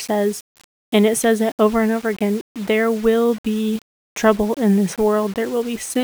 says. And it says it over and over again there will be trouble in this world. There will be sin.